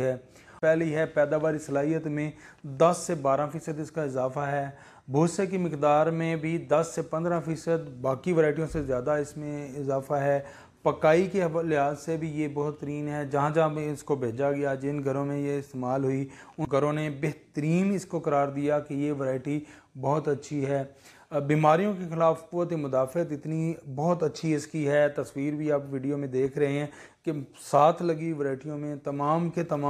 है पहली है पैदावार सलाहियत में 10 से 12 फ़ीसद इसका इजाफा है भूसे की मकदार में भी 10 से 15 फ़ीसद बाकी वराइटियों से ज़्यादा इसमें इजाफा है पकाई के लिहाज से भी ये बेहतरीन है जहाँ जहाँ भी इसको भेजा गया जिन घरों में ये इस्तेमाल हुई उन घरों ने बेहतरीन इसको करार दिया कि ये वैरायटी बहुत अच्छी है बीमारियों के ख़िलाफ़ ही मुदाफ़त इतनी बहुत अच्छी इसकी है तस्वीर भी आप वीडियो में देख रहे हैं कि साथ लगी वैरायटियों में तमाम के तमाम